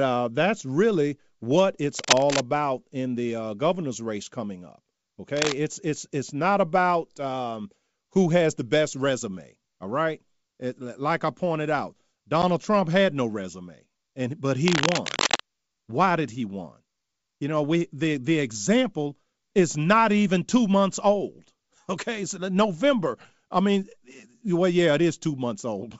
uh, that's really what it's all about in the uh, governor's race coming up. Okay, it's it's it's not about um, who has the best resume. All right, it, like I pointed out, Donald Trump had no resume, and but he won. Why did he won? You know, we the the example is not even two months old. Okay, so November. I mean, eh, well, yeah, it is two months old.